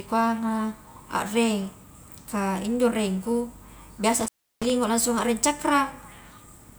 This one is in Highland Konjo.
kuanga a reng, kah injo rengku biasa liwa langsunga a reng cakrang,